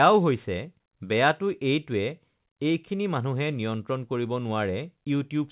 বেয়াও হৈছে বেয়াটো এইটোয়ে এইখিনি মানুহে নিয়ন্ত্ৰণ কৰিব নোৱাৰে ইউটিউব